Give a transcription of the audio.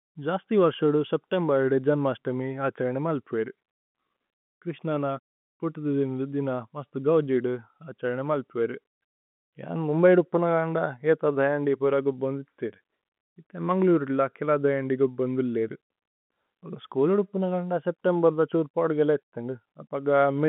ജസ്തി വര്സദു സേപ്തേമ്ബേര്ദേ ജന്മശ്തമി അഛയനേ। മല്പുവേരു ക്രിശ്നന പുത്തുധുദിന് വുദ്ദിന മസ്തു। ഗൌജിദു അഛയനേ മല്പുവേരു ജന് മുമ്ബൈ ദുപുന। ഗന്ദ ഹേത ദയന്ദി പുര ഗുബോന്ദിഥിരു ഇഥേ। മന്ഗലുരില കില ദയന്ദി ഗുബോന്ദുലിരു സ്കൂലി। ദുപുന ഗന്ദ സേപ്തേമ്ബേര്ദ ഛ്ഹുര് പോദ്ഗല ഇഥന്ദു। അപഗ